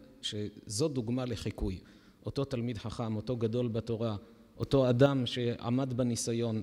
שזו דוגמה לחיקוי. אותו תלמיד חכם, אותו גדול בתורה, אותו אדם שעמד בניסיון,